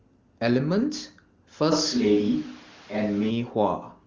Element First Lady and Mei Hua